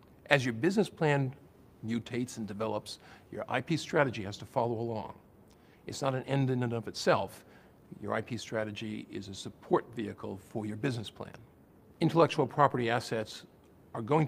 As your business plan mutates and develops, your IP strategy has to follow along. It's not an end in and of itself. Your IP strategy is a support vehicle for your business plan. Intellectual property assets are going